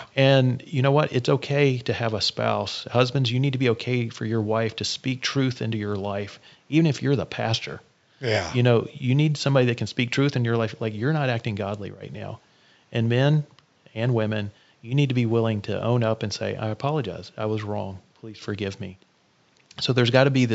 And you know what? It's okay to have a spouse. Husbands, you need to be okay for your wife to speak truth into your life, even if you're the pastor. Yeah. You know, you need somebody that can speak truth in your life. Like you're not acting godly right now. And men and women, you need to be willing to own up and say, I apologize. I was wrong. Please forgive me. So there's got to be this